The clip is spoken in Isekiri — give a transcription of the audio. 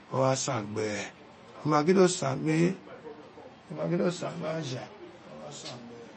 o wa san gbe re wo ma gin di o san gbe aja o wa san